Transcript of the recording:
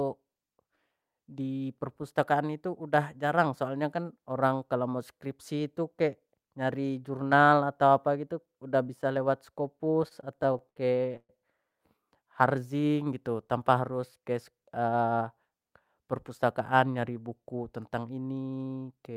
di perpustakaan itu udah jarang soalnya kan orang kalau mau skripsi itu kek dari jurnal atau apa gitu udah bisa lewat scopus atau ke harzing gitu tanpa harus perpustakaan nyari buku tentang ini